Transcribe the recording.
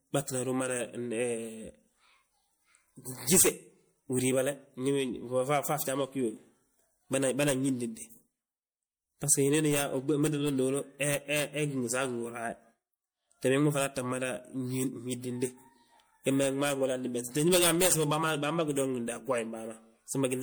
uriibale mbo fo fjaa ma fgí yoo, bânan yísndinde. Basgo hinooni biyaani bimeti nan mo nduulu, he gi sa agu uraaye. Te biñaŋ fana ta mada fnyís, nfyísdinde, gembe gmaa, ndi baga a mmeese, te ndi baga ameese, ba mbagi donde, a gwooyen baa ma, sam baginŧande